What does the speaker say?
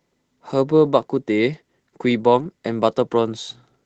Herbal Bak Ku Teh Kuih Bom and Butter Prawns